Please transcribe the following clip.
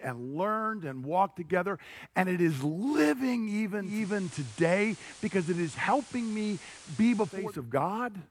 and learned and walked together, and it is living even today because it is helping me be before the face of God?